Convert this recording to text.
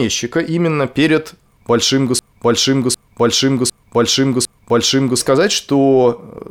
помещика именно перед большим сказать, что